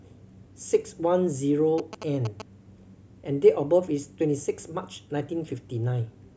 six one zero N and date of birth is twenty six March nineteen fifty nine